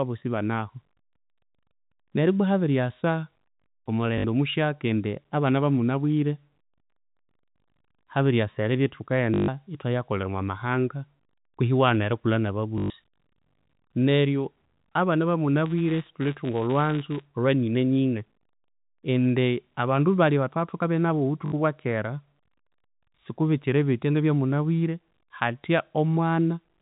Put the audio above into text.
abosi ibanahu. Neryo ibwa habiryasa omulembe omuhyaka indi abana bamunabwire habiryasa eribya ithukaghenda ithwayakolera omwamahanga, kwihi iwaghana erikulha nababuthi. Neryo abana bamunabwire sithulithunga olhwanzu olhwanyinenyine indi abandu balya abathwabya thukabya nabu obuthuku obwakera, sikubikyiribithya ngebyamunabwire. Hathya omwana